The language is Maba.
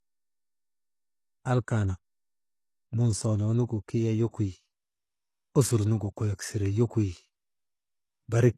alkaanak monsoonoo nugu kiya yokoy, osur nugu koyok sire yokoy, barik